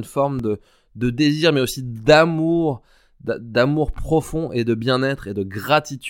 forme de, de désir, mais aussi d'amour, d'amour profond et de bien-être et de gratitude